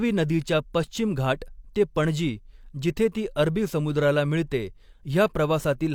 नदीच्या पश्चिम घाट ते पणजी, जिथे ती अरबी समुद्राला मिळते, ह्या प्रवासातील